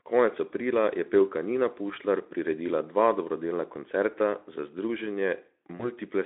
Konec aprila je pevka Nina Pušlar priredila dva dobrodelna koncerta za Združenje multiple